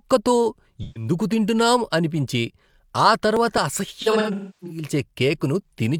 ముక్కతో ఎందుకు తింటున్నాం అనిపించి, ఆ తర్వాత అసహ్యమైన రుచి మిగిల్చే కేక్ను తిని